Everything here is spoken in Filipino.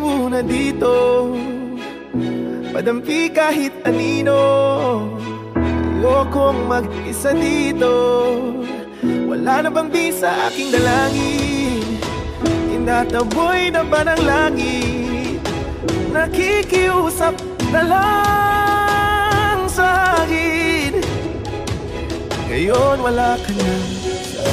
muna dito Padampi kahit anino Ayokong mag-isa dito Wala na bang di sa aking dalangin Tinataboy na ba ng langit Nakikiusap na lang sa akin Ngayon wala ka na sa